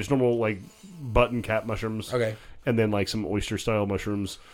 just normal like button cap mushrooms. Okay. And then like some oyster style mushrooms,